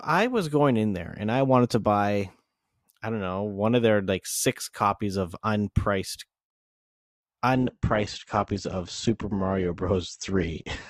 i was going in there and i wanted to buy i don't know one of their like six copies of unpriced unpriced copies of Super Mario Bros. 3.